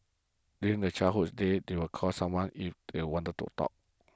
during their childhood days they would call someone if they want to talk